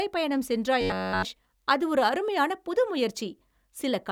பயணம் சென்றாய், ஆகாஷ்! அது ஒரு அருமையான புதுமுயற்சி, சில